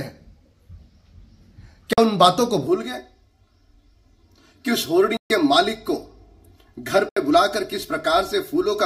हैं क्या उन बातों को भूल गए कि उस होर्डिंग के मालिक को घर पे बुलाकर किस प्रकार से फूलों का